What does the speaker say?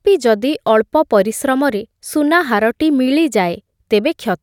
ଯଦି ଅଳ୍ପ ପରିଶ୍ରମରେ ସୁନାହାରଟି ମିଳିଯାଏ, ତେବେ କ୍ଷତି